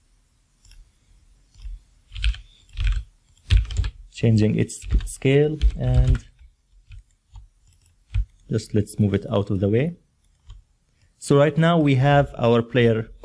Changing its scale and just let's move it out of the way. So right now we have our player